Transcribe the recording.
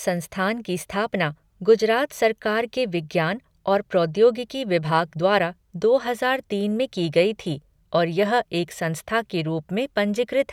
संस्थान की स्थापना गुजरात सरकार के विज्ञान और प्रौद्योगिकी विभाग द्वारा दो हजार तीन में की गई थी और यह एक संस्था के रूप में पंजीकृत